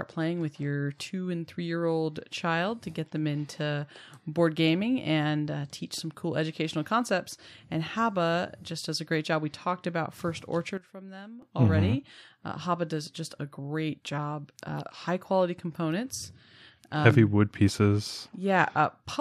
playing with your two and three year old child to get them into board gaming and uh, teach some cool educational concepts. And Haba just does a great job. We talked about First Orchard from them already. Mm-hmm. Uh, Haba does just a great job. Uh, high quality components. Um, Heavy wood pieces. Yeah. Uh,